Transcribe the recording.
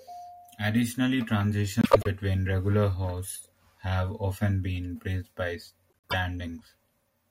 Addotionally, transitions between regular hosts have often been bridged by stand-ins.